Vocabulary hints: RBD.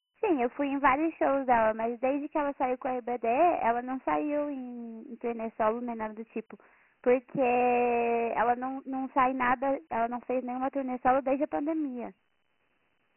Sim, eu fui em vários shows dela, mas desde que ela saiu com a RBD, ela não saiu em, em turnê solo nem nada do tipo. Porque ela não, não sai nada, ela não fez nenhuma turnê solo desde a pandemia.